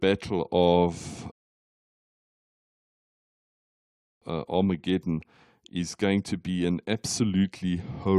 Battle of uh, Armageddon is going to be an absolutely